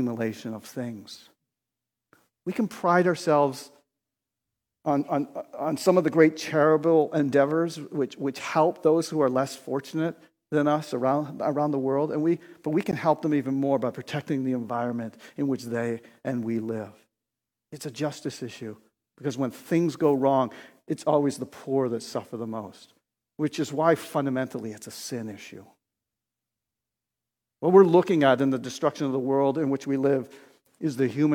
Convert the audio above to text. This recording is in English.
accumulation of things. We can pride ourselves on, on, on some of the great charitable endeavors which, which help those who are less fortunate than us around, around the world. And we, but we can help them even more by protecting the environment in which they and we live. It's a justice issue because when things go wrong, it's always the poor that suffer the most, which is why fundamentally it's a sin issue. What we're looking at in the destruction of the world in which we live is the human